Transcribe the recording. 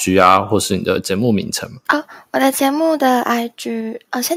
啊，或是你的节目名称嘛。哦，我的节目的 IG，呃，先